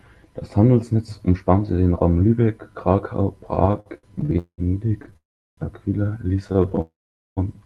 Das Handelsnetz umspannte den Raum Lübeck, Krakau, Prag, Venedig, Aquila, Lissabon,